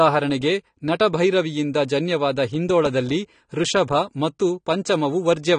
ಉದಾಹರಣೆಗೆ, ನಟಭೈರವಿಯಿಂದ ಜನ್ಯವಾದ ಹಿಂದೋಳದಲ್ಲಿ ಋಷಭ ಮತ್ತು ಪಂಚಮವು